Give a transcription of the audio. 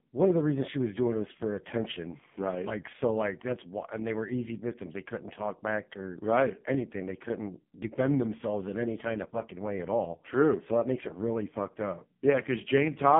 one of the reasons she was doing it was for attention, right? Like so, like that's why, and they were easy victims. They couldn't talk back or right anything. They couldn't defend themselves in any kind of fucking way at all. True. So that makes it really fucked up. Yeah, because Jane Toppin